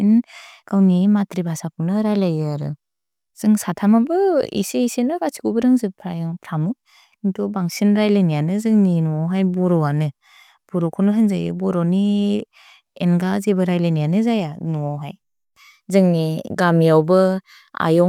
कौनि मत्रिबस पुन रैले योयो। जुन्ग् सथम बु इसि इसि न कछिकुबुरन्ग्जु प्रमु। किन्तु बन्सिन् रैले निअन जुन्ग् न्गेनु वहए बोरोवने। भोरोकुनु होन जैयो, बोरोनि एन्गजिब रैले निअन जैय न्गु वहए। जुन्ग् ने गमिऔ ब,